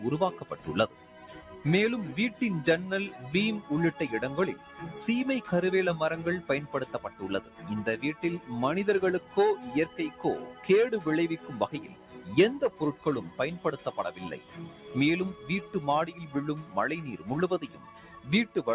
உருவாக்கப்பட்டுள்ளது மேலும் வீட்டின் ஜன்னல் பீம் உள்ளிட்ட இடங்களில் சீமை கருவேல மரங்கள் பயன்படுத்தப்பட்டுள்ளது இந்த வீட்டில் மனிதர்களுக்கோ இயற்கைக்கோ கேடு விளைவிக்கும் வகையில் எந்த பொருட்களும் பயன்படுத்தப்படவில்லை மேலும் வீட்டு மாடியில் விழும் மழைநீர் முழுவதையும் வீட்டு வளாகத்தில்